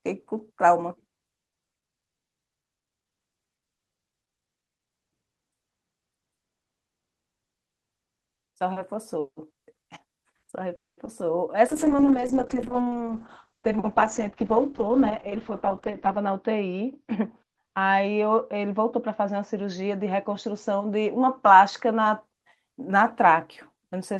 Fiquei com trauma. Só reforçou, só reforçou. Essa semana mesmo eu tive um, teve um paciente que voltou, né? Ele foi para UTI, estava na UTI. Aí eu- ele voltou para fazer uma cirurgia de reconstrução de uma plástica na, na tráqueo. Eu não sei